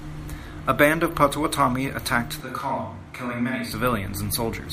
A band of Potawatomi attacked the column, killing many civilians and soldiers.